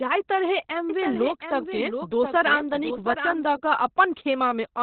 जाहि तरहेँ एमवे लोकसभकेँ दोसर आमदनीक वचन दऽ कऽ अपन खेमामे